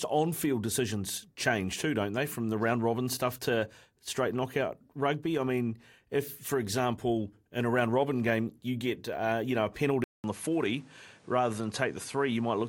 on-field decisions change too, don't they? From the round robin stuff to straight knockout rugby. I mean, if for example in a round robin game, you get uh, you know a penalty on the forty rather than take the three. You might look